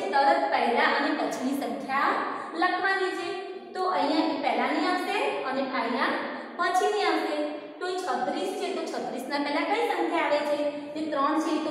તરત પહેલા અને પછીની સંખ્યા લખવાની છે તો અહીંયા એ પહેલાની આવશે અને અહીંયા પછી પછીની આવશે તો એ છત્રીસ છે તો છત્રીસના પહેલાં કઈ સંખ્યા આવે છે જે ત્રણ છે તો